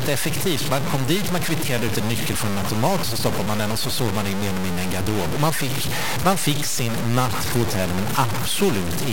effektivt. Man kom dit, man kvitterade ut en nyckel från en automat och så stoppade man den och så sov man i mer eller mindre en garderob. Och man fick, man fick sin natt på hotellet men absolut